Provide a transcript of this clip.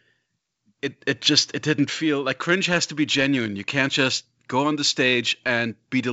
it it just it didn't feel like cringe has to be genuine. You can't just go on the stage and be